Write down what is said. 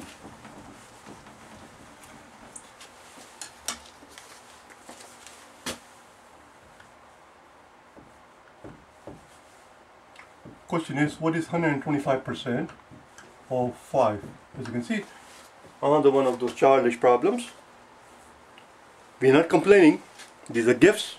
question is what is 125% of 5? As you can see, another one of those childish problems. We're not complaining. These are gifts.